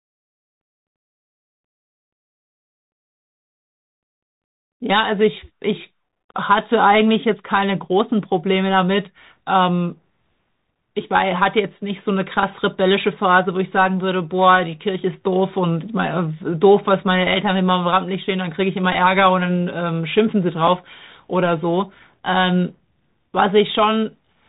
Ja, also ich, ich hatte eigentlich jetzt keine großen Probleme damit. Ähm, ich war, hatte jetzt nicht so eine krass rebellische Phase, wo ich sagen würde, boah, die Kirche ist doof und mein, doof, was meine Eltern immer im Rampenlicht stehen, dann kriege ich immer Ärger und dann ähm, schimpfen sie drauf oder so. Ähm, was ich schon